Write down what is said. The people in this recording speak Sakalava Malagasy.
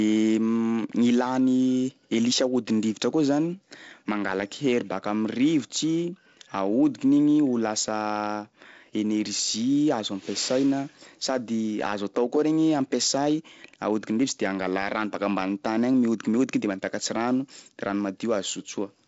De gny ilà ny helisy ahodin-drivotra koa zany mangalaky hery baka am'rivotry, ahodikiny igny ho lasa énergie azo ampiasaina sady azo atao koa regny ampiasay ahodikin'ny rivotsy de angalà rano baka ambany tany agny mihodiky mihodiky i de mampiakatry rano, rano madio azo sotroa.